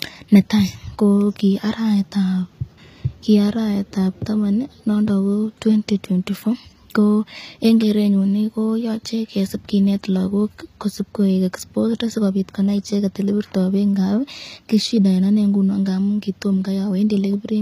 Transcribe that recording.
netai, ko kiaraetab taman nondon ko 2024,ko eng kerenyun ii koyache kesib kinet lagok kodsib koek exposed ii sikobit konai icheket elekibirto bek ,ngamun ii ki shida eng anee ngamun kitomo kai awendi elekibiren